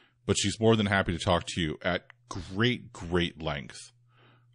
but she's more than happy to talk to you at great great length